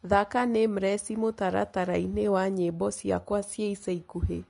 thaka nameless mũtarataraini wa nyĩmbo cĩakwa cia ĩca ĩkũhĩ